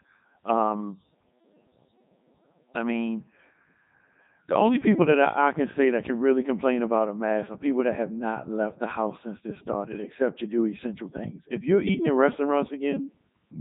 Um, I mean, the only people that I, I can say that can really complain about a mask are people that have not left the house since this started, except to do essential things. If you're eating in restaurants again,